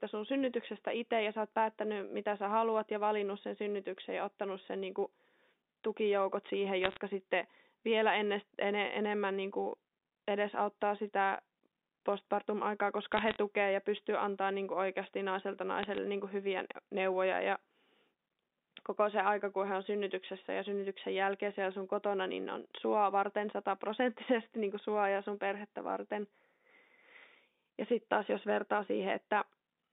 sun synnytyksestä itse ja sä oot päättänyt, mitä sä haluat ja valinnut sen synnytyksen ja ottanut sen niin kuin tukijoukot siihen, jotka sitten vielä ennest, en, enemmän niin kuin auttaa sitä postpartum-aikaa, koska he tukee ja pystyy antaa niin kuin oikeasti naiselta naiselle niin kuin hyviä neuvoja ja – koko se aika, kun hän on synnytyksessä ja synnytyksen jälkeen siellä sun kotona, niin on sua varten sataprosenttisesti, niin kuin sua ja sun perhettä varten. Ja sitten taas jos vertaa siihen, että